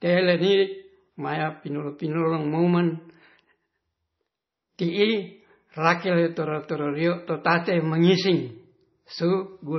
teleni maya pinolo-pinolong moumen ti'i rakel toro-tororio to tate mangising su